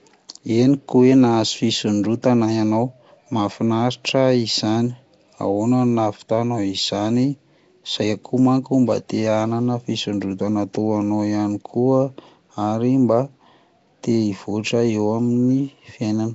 Heniko hoe nahazo fisondrotana ianao, mahafinaritra izany, ahoana no navitanao an'izany? Zay koa manko mba te hanana fisondrotana toa anao ihany koa ary mba te hivoatra eo amin'ny fiainana.